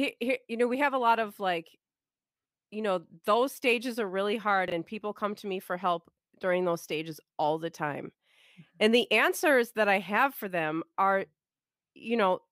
you know, we have a lot of like, you know, those stages are really hard, and people come to me for help during those stages all the time. Mm-hmm. And the answers that I have for them are you know